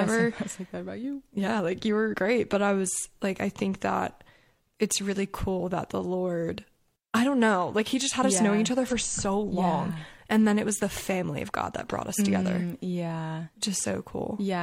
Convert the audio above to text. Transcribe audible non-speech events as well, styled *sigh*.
never yes, i *laughs* was like that about you yeah like you were great but i was like i think that it's really cool that the lord i don't know like he just had us yeah. knowing each other for so long yeah. and then it was the family of god that brought us together mm, yeah just so cool yeah